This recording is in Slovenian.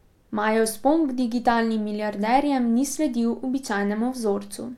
Majev vzpon k digitalnim milijarderjem ni sledil običajnemu vzorcu.